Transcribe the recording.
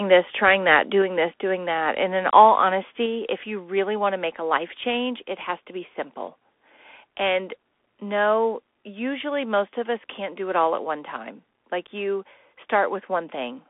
this, trying that, doing this, doing that. And in all honesty, if you really want to make a life change, it has to be simple. And no, usually most of us can't do it all at one time. Like you start with one thing,